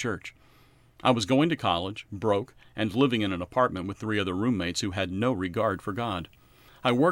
church. I was going to college, broke, and living in an apartment with three other roommates who had no regard for God. I worked